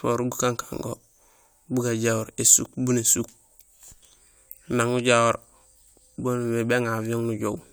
gukankaan go gajahoor ésu bu nésuk; nag ujahoor baan imimé béŋa avion nujoow.